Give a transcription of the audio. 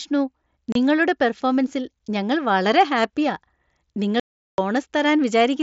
വിഷ്ണു, നിങ്ങളുടെ പെർഫോമൻസിൽ ഞങ്ങൾ വളരെ ഹാപ്പിയാ , നിങ്ങൾക്ക് ബോണസ് തരാൻ വിചാരിക്കുന്നു.